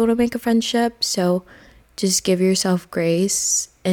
to make a friendship so just give yourself grace and